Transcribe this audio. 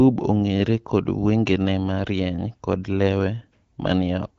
Bub ong'eere kod wenge ne marieny kod lewe man ooko.